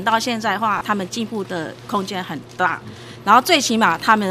到现在的话，他们进步的空间很大，然后最起码他们